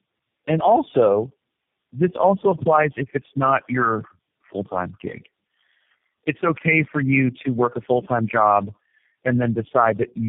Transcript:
And also, this also applies if it's not your full-time gig. It's okay for you to work a full-time job and then decide that you,